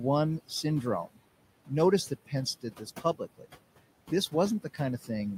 one syndrome. Notice that Pence did this publicly. This wasn't the kind of thing